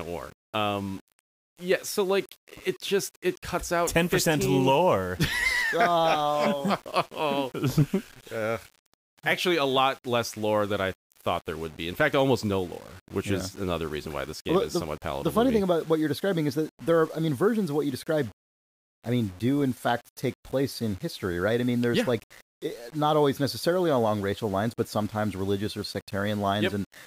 war um yeah, so like it just it cuts out ten percent lore. oh, actually, a lot less lore that I thought there would be. In fact, almost no lore, which yeah. is another reason why this game well, is the, somewhat palatable. The funny thing about what you're describing is that there are, I mean, versions of what you described. I mean, do in fact take place in history, right? I mean, there's yeah. like eh, not always necessarily along racial lines, but sometimes religious or sectarian lines, yep. and